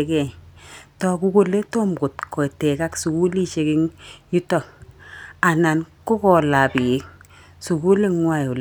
togu kele tom kotekak sukulisiek en yutok anan ko kola beek sukulinywan